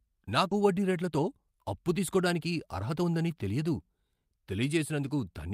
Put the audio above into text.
నాకు వడ్డీ రేట్లతో అప్పు తీసుకోడానికి అర్హత ఉందని తెలియదు. తెలియజేసినందుకు